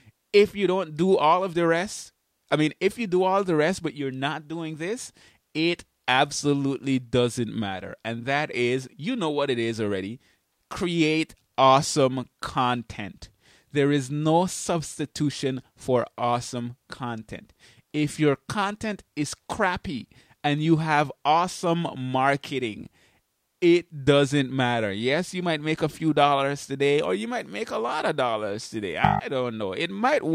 If you don't do all of the rest, I mean, if you do all the rest, but you're not doing this, it absolutely doesn't matter. And that is, you know what it is already create awesome content. There is no substitution for awesome content. If your content is crappy and you have awesome marketing, it doesn't matter. Yes, you might make a few dollars today, or you might make a lot of dollars today. I don't know. It might